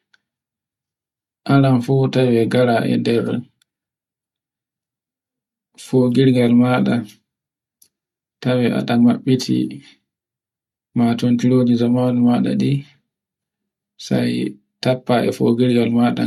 aran fu tawa e gara e nder fogirgrl maɗa. Tawe a da mabbiti matontr e zamalu maɗa ɗi sai tappe a fogitgirgel maɗa